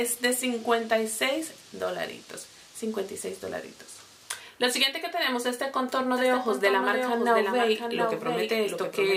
de, 56 dolaritos. 56 dolaritos. Lo siguiente que tenemos es este contorno de ojos de la marca Nauvei. Lo que promete esto que